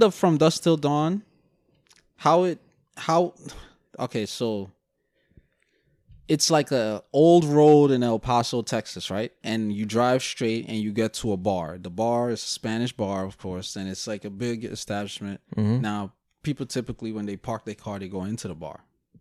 of From Dusk Till Dawn, how it how okay, so it's like a old road in El Paso, Texas, right? And you drive straight and you get to a bar. The bar is a Spanish bar, of course, and it's like a big establishment. Mm-hmm. Now, people typically when they park their car, they go into the bar.